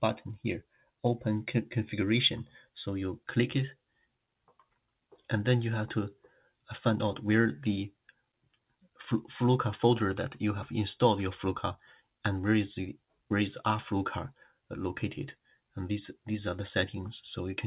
button here open configuration so you click it and then you have to uh, find out where the Fluka folder that you have installed your Fluka and where is the where is our Fluka uh, located and these these are the settings so you can